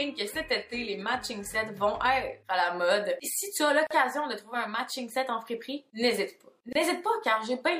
que cet été, les matching sets vont être à la mode. si tu as l'occasion de trouver un matching set en friperie, n'hésite pas. N'hésite pas car j'ai pas le